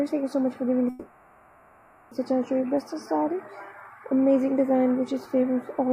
Thank you so much for giving us a chance to invest in Amazing design which is famous all